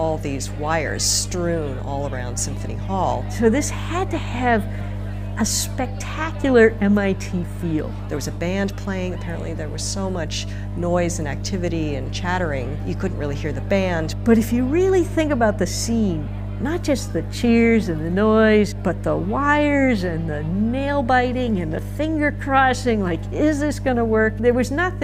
all these wires strewn all around Symphony Hall. So this had to have a spectacular MIT feel. There was a band playing. Apparently, there was so much noise and activity and chattering, you couldn't really hear the band. But if you really think about the scene, not just the cheers and the noise, but the wires and the nail biting and the finger crossing like, is this going to work? There was nothing